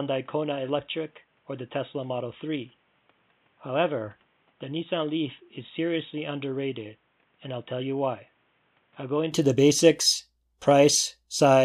Hyundai Kona Electric or the Tesla Model 3. However, the Nissan Leaf is seriously underrated, and I'll tell you why. I'll go into the basics, price, size,